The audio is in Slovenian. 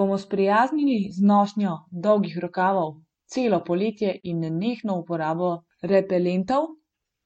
bomo sprijaznili z nošnjo dolgih rokavov celo poletje in nenehno uporabo repelentov?